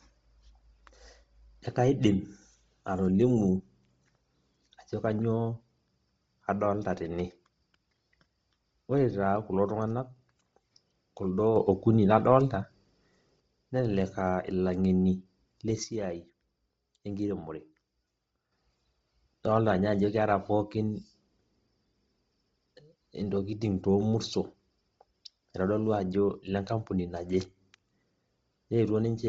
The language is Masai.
ee kaidim atolimu ajo kainyioo adoolta tene, ore taa kulo tunganak, kulo okuni ladoolta. nelelek aa ilangeni lesiai enkire, ore. odoolta ninye ajo keeta pookin intokitin toormurto. itodolu ajo ile nkampuni naje. nnetuo ninche